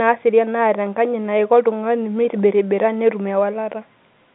neeserian, naataenkanyit naaiko oltung'ani meibirrirbiranetum ewalata